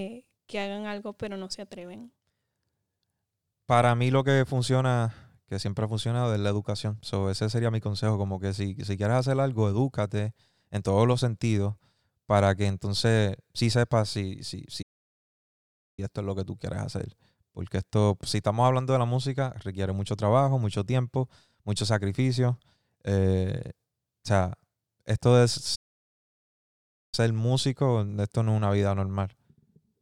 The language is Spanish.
que hagan algo pero no se atreven? Para mí lo que funciona que siempre ha funcionado es la educación. So, ese sería mi consejo, como que si, si quieres hacer algo, edúcate en todos los sentidos para que entonces sí sepas si, si, si esto es lo que tú quieres hacer. Porque esto, si estamos hablando de la música, requiere mucho trabajo, mucho tiempo, mucho sacrificio. Eh, o sea, esto de ser músico, esto no es una vida normal.